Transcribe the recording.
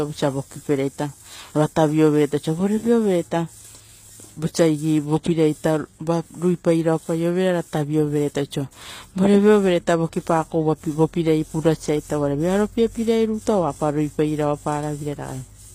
vosa vokipereita ora tavio-vereta oso "voreviovere vosa igei vo pilai ita vo pilai tapa ruipairao paiovere ra taviovereita oiso vore vioverei vo voki-pakouva vo pilai purasa ita uvare vearopie pilai rutu oapa ruipairapa-raveira ragai.